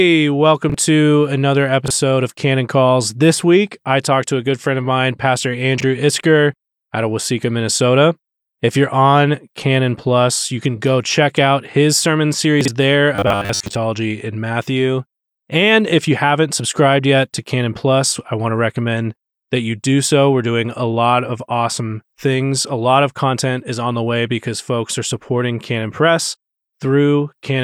welcome to another episode of Canon Calls. This week, I talked to a good friend of mine, Pastor Andrew Isker out of Waseca, Minnesota. If you're on Canon Plus, you can go check out his sermon series there about eschatology in Matthew. And if you haven't subscribed yet to Canon Plus, I want to recommend that you do so. We're doing a lot of awesome things. A lot of content is on the way because folks are supporting Canon Press through Canon